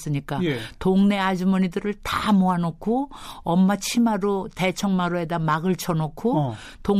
살았으니까 예. 동네 아주머니들을 다 모아놓고 엄마 치마로 대청마루에다 막을 쳐놓고 어. 동네